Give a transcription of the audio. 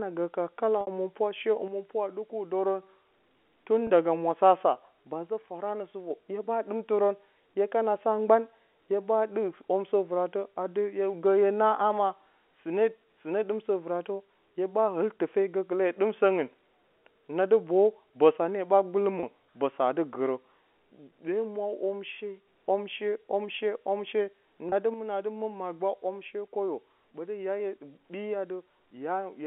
gǝ ka kala hǝmɨnpwa, she hǝmɨnpwa a ɗɨku dǝrǝn tun daga mwasa sa ba zǝ fǝranǝ supo, hya ɗɨmtɨ rǝn. Hye kana sa mgban hye ɓa ɗɨk omshi vɨratǝ, a dɨ hye gǝ hye na ama sɨne, sɨne ɗɨm sǝ-vɨratǝ hye ɓa ɨl tɨfe gǝ hye ɗɨm sǝngɨn, na boyu, bǝsa ne ɓa gbɨlɨmǝ. Bǝsa aa dɨ gɨrǝ. Ɓe mwa omshe. omshe omshe. omshe, na dɨ mɨna dɨ mɨn magba omshe koyo. Ɓǝtɨ ya hye ɗiyi atɨ, ya,